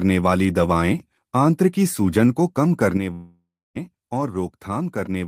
करने वाली दवाएं आंत्र की सूजन को कम करने और रोकथाम करने वाली